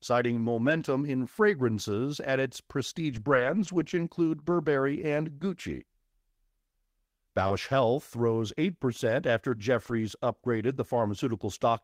citing momentum in fragrances at its prestige brands, which include Burberry and Gucci. Bausch Health rose 8% after Jefferies upgraded the pharmaceutical stock